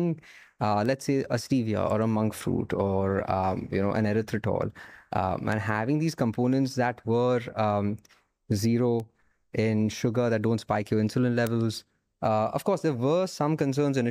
uh, let's say a stevia or a monk fruit or um, you know an erythritol, um, and having these components that were um, zero in sugar that don't spike your insulin levels. Uh, of course, there were some concerns